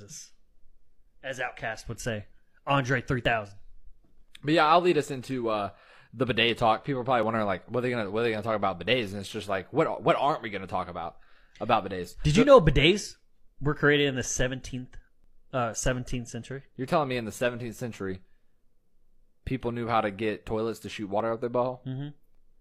roses, as OutKast would say. Andre 3000. But yeah, I'll lead us into uh, the bidet talk. People are probably wondering like, what are they gonna what are they gonna talk about bidets? And it's just like, what what aren't we gonna talk about about bidets? Did you know bidets were created in the 17th uh, 17th century? You're telling me in the 17th century people knew how to get toilets to shoot water out their bowl. Mm-hmm.